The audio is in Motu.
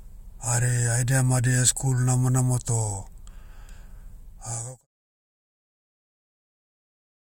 Hari haidia madi skul namonamo toh, gaukara speisdia lasi ma hanuai enoho